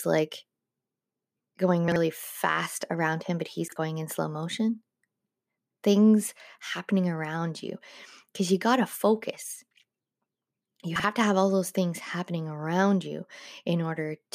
like going really fast around him, but he's going in slow motion. Things happening around you because you got to focus. You have to have all those things happening around you in order